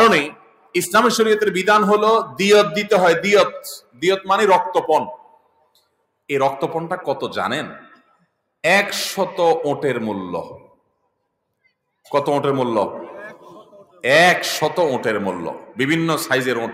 কারণে ইসলামের শরীয়তের বিধান হলো দিয়ত দিতে হয় দিয়ত দিয়ত মানে রক্তপণ এই রক্তপণটা কত জানেন একশত ওটের মূল্য কত ওটের মূল্য একশত ওটের মূল্য বিভিন্ন সাইজের ওট